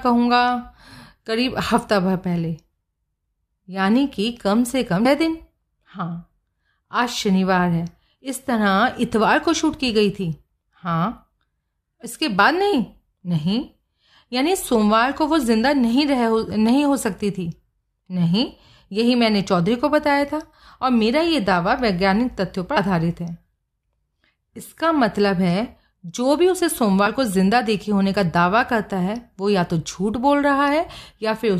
कहूँगा करीब हफ्ता भर पहले यानी कि कम से कम छः दिन हाँ आज शनिवार है इस तरह इतवार को शूट की गई थी हाँ इसके बाद नहीं नहीं यानी सोमवार को वो ज़िंदा नहीं रह हो नहीं हो सकती थी नहीं यही मैंने चौधरी को बताया था और मेरा ये दावा वैज्ञानिक तथ्यों पर आधारित है इसका मतलब है जो भी उसे सोमवार को ज़िंदा देखे होने का दावा करता है वो या तो झूठ बोल रहा है या फिर